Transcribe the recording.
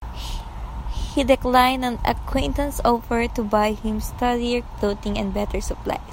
He declined an acquaintance's offer to buy him sturdier clothing and better supplies.